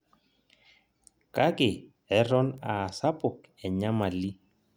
Kake eton aa sapuk enyamali